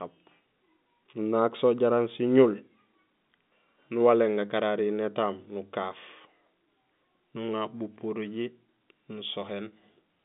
nunak so jaraam siñul nuwaléén gakararihi nétaam nukaaf nuŋa bupuruji nusohéén